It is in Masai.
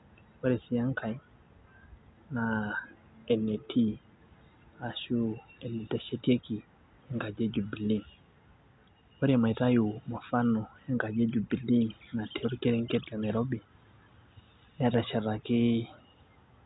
ore sii enkae naa enetii ashu eneteshetieki enkaji e jubilee ore maitayu mufano enkaji e jubilee natii orkerenget le nairobi neteshetaki